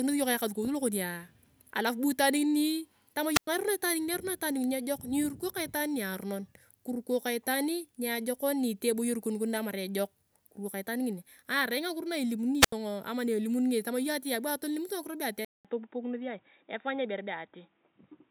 iyong ka erasukout lokonia, alu bu itaan ngini, tama eruno itaan ngini, eruno itaan ngini, nyejok nyiruko ka itaan niarunon. kiruko kaitan niajekon ni itee eboyer kon deng atamar ejok kuroko ka itaan ngini. na arai ngakiro na ilimuni iyongo ama na elimuni ngesi tama iyong atia bwa atolimutu ngakiro be